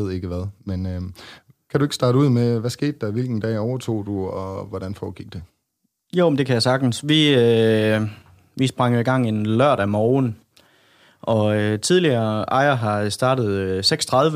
ved ikke hvad. Men øh, kan du ikke starte ud med, hvad skete der, hvilken dag overtog du, og hvordan foregik det? Jo, men det kan jeg sagtens. Vi, øh, vi sprang i gang en lørdag morgen, og øh, tidligere ejer har startet øh, 6.30